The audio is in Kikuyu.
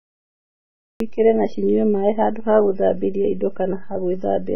cirikĩre na cinyue maĩ handũ ha gũthambĩria indo kana hagwithambĩra.